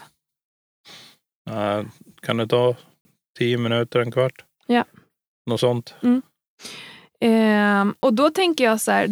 Äh, kan det ta tio minuter, en kvart? Ja. Något sånt. Mm. Ehm, och då tänker jag så här,